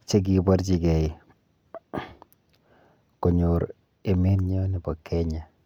chekiborchigei konyor emenyo nepo Kenya